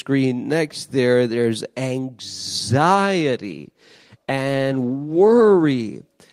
screen next there. There's anxiety and worry